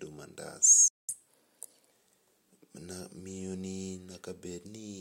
mandas. Miyoni nyaka bedni